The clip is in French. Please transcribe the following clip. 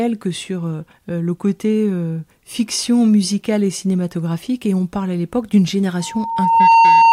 que sur euh, euh, le côté euh, fiction musicale et cinématographique, et on parle à l'époque d'une génération incontrôlée.